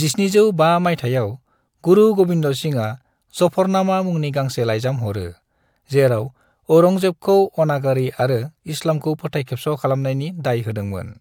1705 मायथाइयाव, गुरु गोबिंद सिंहआ जफरनामा मुंनि गांसे लाइजाम हरो, जेराव औरंगजेबखौ अनागारि आरो इस्लामखौ फोथाय खेबस' खालामनायनि दाय होदों मोन।